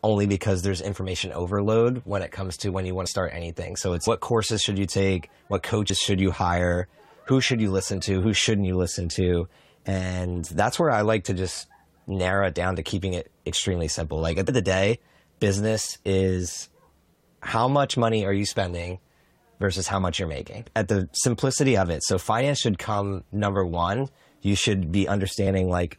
only because there's information overload when it comes to when you want to start anything. So it's what courses should you take? What coaches should you hire? Who should you listen to? Who shouldn't you listen to? And that's where I like to just narrow it down to keeping it extremely simple. Like at of the day, business is how much money are you spending versus how much you're making at the simplicity of it. So finance should come number one. You should be understanding like